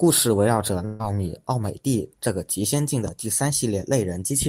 故事围绕着纳奥米·奥美蒂这个极先进的“第三系列”类人机器